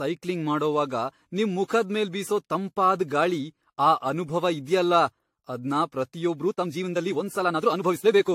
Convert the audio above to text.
Cycling ಮಾಡೋವಾಗ ನಿಮ್ ಮುಖದ್ ಮೇಲ್ ಬೀಸೋ ತಂಪಾದ್ ಗಾಳಿ.. ಆ ಅನುಭವ ಇದ್ಯಲ್ಲ.. ಅದ್ನ ಪ್ರತಿಯೊಬ್ರೂ ತಮ್ ಜೀವನ್ದಲ್ಲಿ ಒಂದ್ಸಲನಾದ್ರೂ ಅನುಭವಿಸ್ಲೇಬೇಕು.